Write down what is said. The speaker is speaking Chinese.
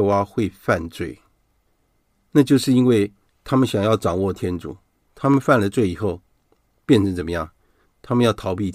娃会犯罪？那就是因为他们想要掌握天主。他们犯了罪以后，变成怎么样？他们要逃避